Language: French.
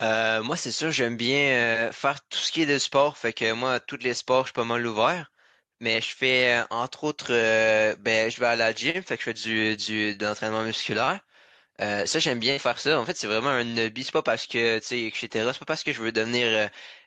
Euh, moi, c'est sûr, j'aime bien euh, faire tout ce qui est de sport. Fait que moi, tous les sports, je suis pas mal ouvert. Mais je fais, euh, entre autres, euh, ben, je vais à la gym, fait que je fais du, du, de l'entraînement musculaire. Euh, ça, j'aime bien faire ça. En fait, c'est vraiment un hobby. C'est pas parce que, tu sais, etc. C'est pas parce que je veux devenir euh,